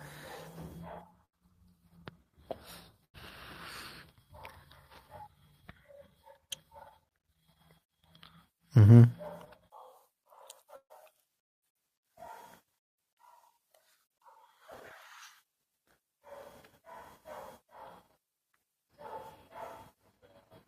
Ujú,